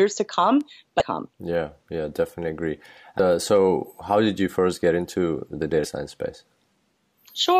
to come come yeah yeah definitely agree uh, so how did you first get into the data science space Sure.